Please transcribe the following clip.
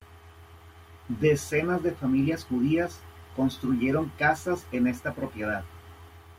Docenas de familias judías construyeron casas en esta propiedad.